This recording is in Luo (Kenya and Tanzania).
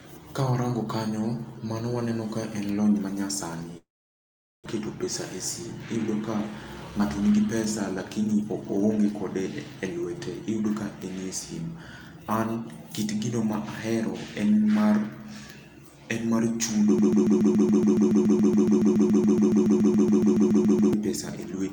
Kawarango kanyo, mano waneno ka en lony manyasani. keto pesa e sim. Iyudo ka ng'ato nigi pesa lakini oonge kode e lwete. Iyudo ka enie simu. An kit gino ma ahero en mar, en mar chudo. pesa e lweti,